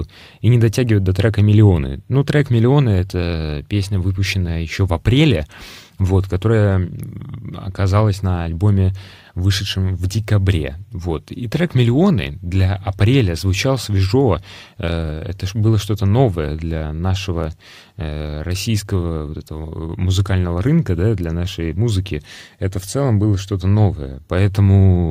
и не дотягивает до трека «Миллионы». Ну, трек «Миллионы» — это песня, выпущенная еще в апреле, вот, которая оказалась на альбоме, вышедшем в декабре. Вот. И трек «Миллионы» для апреля звучал свежо. Э, это было что-то новое для нашего э, российского вот этого э, музыкального рынка, да, для нашей музыки. Это в целом было что-то новое. Поэтому